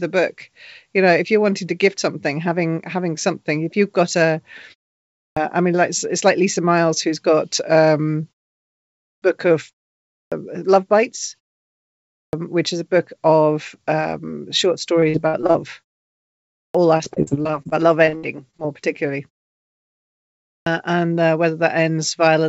a book. You know, if you wanted to gift something, having having something. If you've got a, uh, I mean, like it's like Lisa Miles who's got um, book of love bites, um, which is a book of um, short stories about love, all aspects of love, about love ending more particularly. Uh, and uh, whether that ends